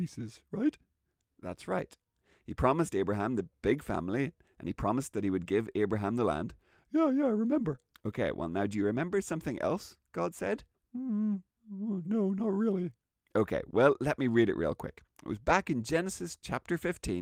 pieces, right? That's right. He promised Abraham the big family, and he promised that he would give Abraham the land. Yeah, yeah, I remember. Okay, well, now do you remember something else God said? Mm, no, not really. Okay, well, let me read it real quick. It was back in Genesis chapter 15,